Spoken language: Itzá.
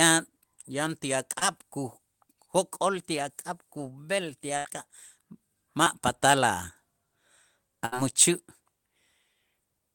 ya- yan ti ak'ab' kujok'ol ti ak'ab' kub'el ti alka', ma' patal a mächä',